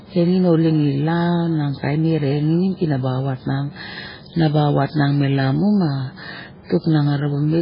tenengin e la mo kaim me re dek kiningin i bina wa naba wat lamu ma bina vat nangi lamu bubu